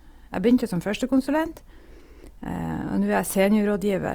Jeg begynte som førstekonsulent, og nu er jeg seniorrådgiver.